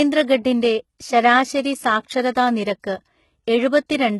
മനേന്ദ്രഗഢിന്റെ ശരാശരി സാക്ഷരതാ നിരക്ക് എഴുപത്തിരണ്ട്